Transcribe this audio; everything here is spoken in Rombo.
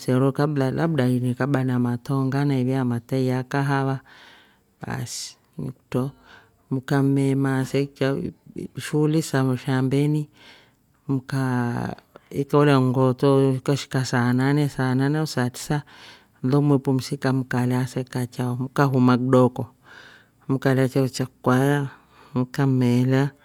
msero kabla, labda inekaba na matonga na ivyaa matei ya kahava baasi nikutro. Ukamee maaa se chao- shughuli sa shambeni ukaa we kolya ng'oto ikashika saa nane- saa nane au saa tisa nlo mwepumsika mkalya se kachao mkahuma kidoko. mkala chao cha kwaya mkaamelya